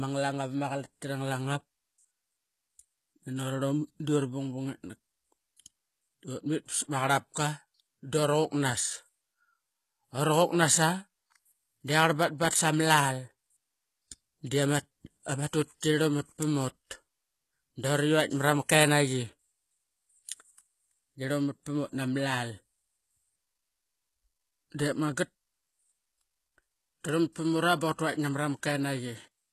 ngalangap marama qalalki arangalangap. Na nurlumat bura bungbung i nak. Dut mit basap ama qarlapka dura qupknas, uraquknas de qarl batbat sama lal diama tutki tirlumat naut bura i vait namarama kenaqi.